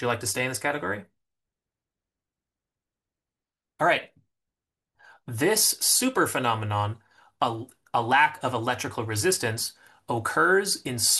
you like to stay in this category? All right. This super phenomenon, a, a lack of electrical resistance, occurs in